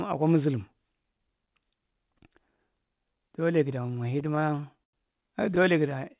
akwa musulum ɗole gidamwa hidimi a ɗole guda